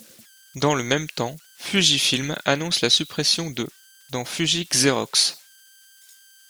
Dans le même temps, Fujifilm annonce la suppression de dans Fuji Xerox.